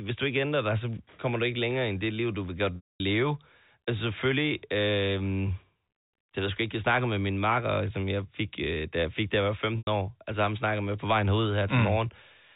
hvis du ikke ændrer dig, så kommer du ikke længere end det liv, du vil, godt leve. Altså selvfølgelig, øh, det ved jeg sgu ikke, jeg snakker med min makker, som jeg fik, øh, da jeg fik, da jeg var 15 år. Altså ham snakker med på vejen herud her til mm. morgen.